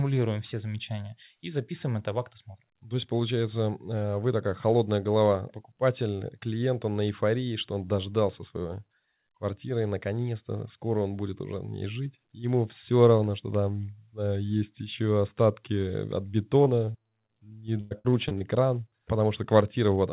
формулируем все замечания и записываем это в акт осмотра. То есть, получается, э, вы такая холодная голова, покупатель, клиент, он на эйфории, что он дождался своего квартирой, наконец-то, скоро он будет уже в ней жить. Ему все равно, что там да, э, есть еще остатки от бетона, недокрученный кран, потому что квартира вот